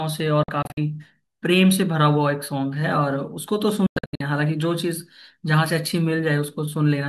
से और काफी प्रेम से भरा हुआ एक सॉन्ग है और उसको तो सुन सकते हैं हालांकि जो चीज जहां से अच्छी मिल जाए उसको सुन लेना